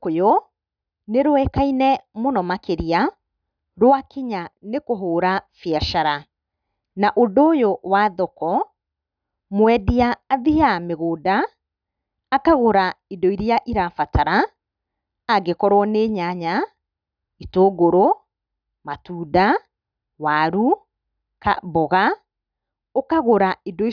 gĩkũyũ nĩ rũĩkaine mũno makĩria rwakinya nĩ kũhũra biacara. Na ũndũ ũyũ wa thoko mwendia athiaga mĩgũnda akagũra indo iria irabatara angĩkorwo nĩ nyanya, itũngũrũ, matunda, waru, mboga ũkagũra indo